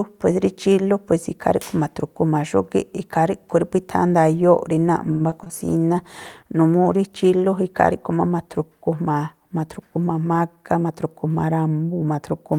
pues rí chílú, pues ikhaa ríꞌkhui̱ ma̱thru̱ku jma̱a xógíꞌ, ikhaa ríꞌkhui̱ rí phú i̱tháa̱n ndayóo̱ꞌ rí náa̱ꞌ mbá kosíná. Numuu rí chílú, ikhaa ríꞌkhui̱ má ma̱thru̱ku jma̱a, ma̱thru̱ku jma̱a mágá, ma̱thru̱ku jma̱a ra̱mbu̱, ma̱thru̱ku